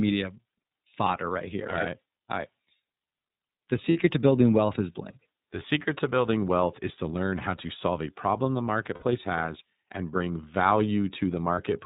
media fodder right here. All right? right. All right. The secret to building wealth is blank. The secret to building wealth is to learn how to solve a problem the marketplace has and bring value to the marketplace,